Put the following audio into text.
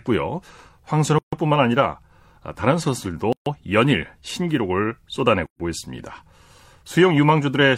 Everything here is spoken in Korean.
따냈고요. 황선호뿐만 아니라 다른 선수들도 연일 신기록을 쏟아내고 있습니다. 수영 유망주들의